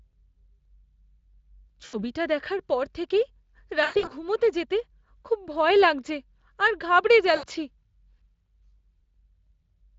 ছবিটা দেখার পর থেকেই রাতে ঘুমোতে যেতে খুব ভয় লাগছে আর ঘাবড়ে যাচ্ছি।